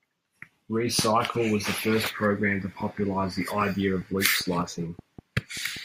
ReCycle was the first program to popularize the idea of loop slicing.